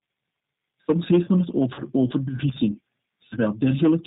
Soms heeft men het over overbevissing terwijl dergelijke